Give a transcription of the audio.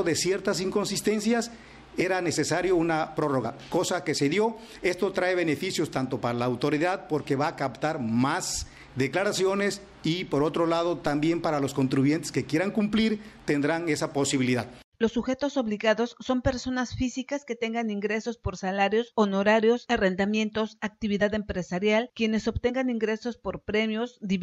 de ciertas inconsistencias, era necesario una prórroga, cosa que se dio. Esto trae beneficios tanto para la autoridad porque va a captar más declaraciones y por otro lado también para los contribuyentes que quieran cumplir tendrán esa posibilidad. Los sujetos obligados son personas físicas que tengan ingresos por salarios, honorarios, arrendamientos, actividad empresarial, quienes obtengan ingresos por premios,